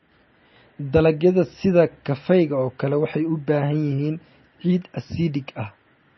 Dalagyada sida kafeega oo kale waxay u baahan yihiin ciid acidic ah.